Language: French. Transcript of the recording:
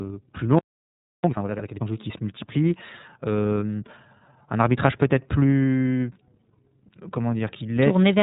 plus longues, enfin, avec des temps de jeu qui se multiplient, euh, un arbitrage peut-être plus comment dire, qui laisse tourner vers